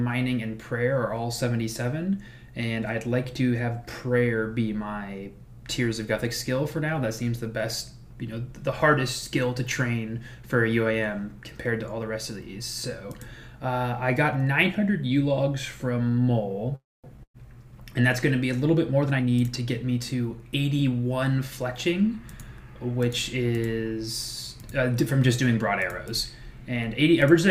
mining, and prayer are all 77, and I'd like to have prayer be my Tears of Guthix skill for now. That seems the best, you know, the hardest skill to train for a UAM compared to all the rest of these. So uh, I got 900 yew logs from Mole, and that's going to be a little bit more than I need to get me to 81 fletching, which is uh, from just doing broad arrows. And 80, originally